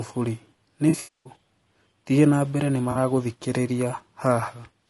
Magufuli: Nii fiu, thii nambere nimaragũthikireria haha.